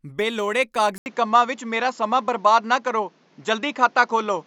ਬੇਲੋੜੇ ਕਾਗਜ਼ੀ ਕੰਮਾਂ ਵਿੱਚ ਮੇਰਾ ਸਮਾਂ ਬਰਬਾਦ ਨਾ ਕਰੋ। ਜਲਦੀ ਖਾਤਾ ਖੋਲ੍ਹੋ!